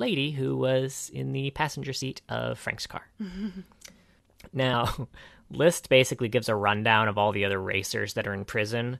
lady who was in the passenger seat of Frank's car. now, List basically gives a rundown of all the other racers that are in prison,